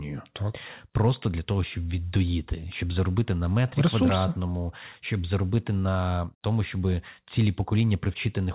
так просто для того, щоб віддоїти, щоб заробити на метрі Ресурси. квадратному, щоб заробити на тому, щоб цілі покоління привчити не